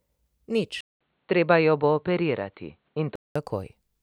Nič, treba jo bo operirati, in to takoj.